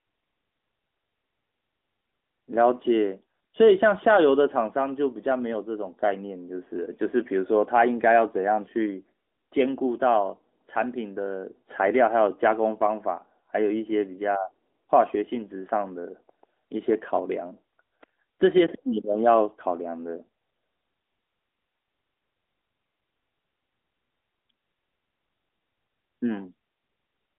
了解，所以像下游的厂商就比较没有这种概念，就是就是比如说他应该要怎样去兼顾到产品的材料，还有加工方法，还有一些比较化学性质上的一些考量，这些是你们要考量的。嗯